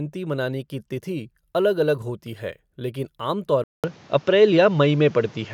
मनाने की तिथि अलग अलग होती है, लेकिन आमतौर पर अप्रैल या मई में पड़ती